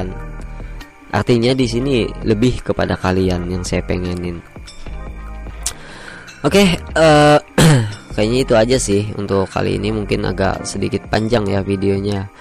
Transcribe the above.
Artinya di sini lebih kepada kalian yang saya pengenin. Oke, okay, uh, eh, kayaknya itu aja sih untuk kali ini mungkin agak sedikit panjang ya videonya.